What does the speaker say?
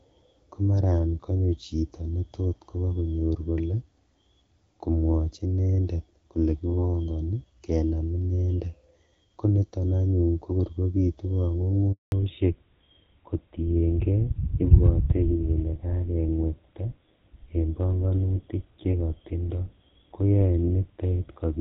Komarakonyo chito netot pakole komwachi inendet kole kimwachi inender kole kipangani kenam inendet. Koniton anyun kobitu kanyunyusiek kotienge ibwote biik kole kakengwekta en banganutik chekatindo, koyae nitet kopit